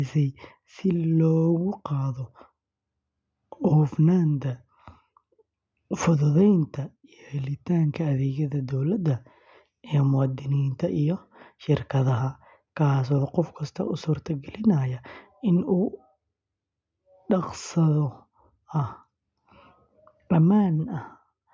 si kor loogu qaado hufnaanta, fududeynta iyo helitaanka adeegyada dowladda ee muwaadiniinta iyo shirkadaha, kaas oo qof kasta u suurtagelinaya inuu si dhakhso ah, ammaan ah